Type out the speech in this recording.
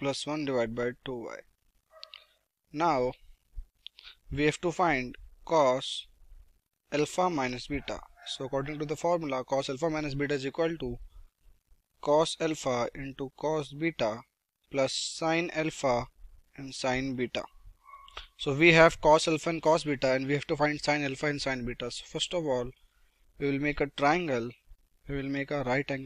plus 1 divided by 2y. Now we have to find cos alpha minus beta. So according to the formula cos alpha minus beta is equal to cos alpha into cos beta plus sine alpha and sine beta. So we have cos alpha and cos beta and we have to find sine alpha and sine beta. So first of all, we will make a triangle. We will make a right angle